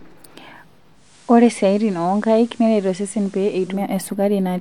Ore siatin oonkaik neret osesen pee eitumia esukari